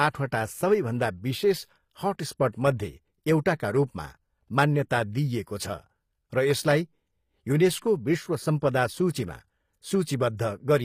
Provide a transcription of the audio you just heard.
आठवटा सबैभन्दा विशेष हटस्पटमध्ये एउटाका रूपमा मान्यता दिइएको छ र यसलाई युनेस्को विश्व सम्पदा सूचीमा सूचीबद्ध